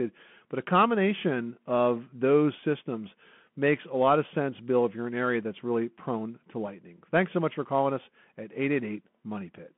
But a combination of those systems makes a lot of sense, Bill, if you're an area that's really prone to lightning. Thanks so much for calling us at 888 Money Pit.